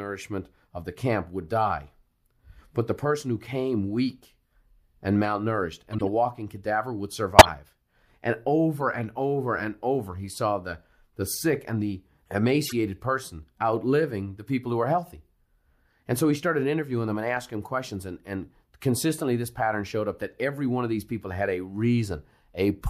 malnourishment of the camp, would die. But the person who came weak and malnourished and the walking cadaver would survive. And over and over and over, he saw the, the sick and the emaciated person outliving the people who were healthy. And so he started interviewing them and asking questions. And, and consistently, this pattern showed up that every one of these people had a reason, a